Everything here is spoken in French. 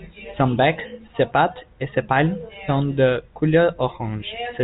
Son bec, ses pattes et ses palmes sont de couleur orange, ses